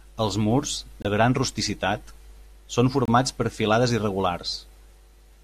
Els murs, de gran rusticitat, són formats per filades irregulars.